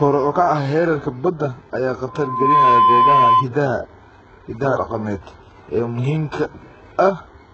Kor u kaca heerarka badda ayaa khatar gelinaya goobaha hiddaha dhaqameed ee muhiimka ah